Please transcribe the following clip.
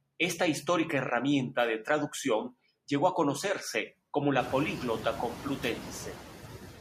Esta histórica herramienta de traducción llegó a conocerse como la Políglota complutense.